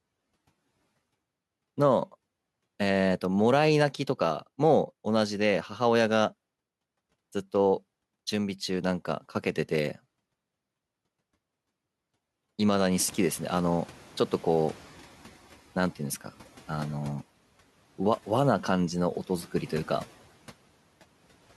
の、えっと、もらい泣きとかも同じで、母親がずっと準備中なんかかけてて、未だに好きですね。あの、ちょっとこう、なんていうんですか、あの、わ、和な感じの音作りというか、